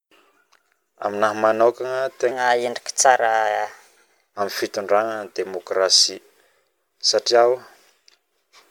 Aminahy manokana endrika tsara aminy fitondragna demikrasy satria